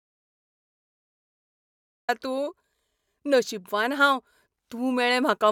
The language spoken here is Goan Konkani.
तूं? नशीबवान हांव तूं मेळ्ळें म्हाका